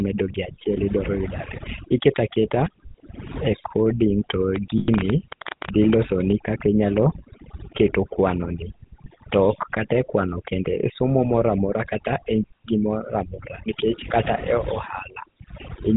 kimedo gi achiel idwaro yuda ariyo. Iketaketa e coding to gini dhi losoni kaki nyalo keto kwani ni tok kata e kwano kende somo moro kata e gimoramora. nikech Kata ohala e ohala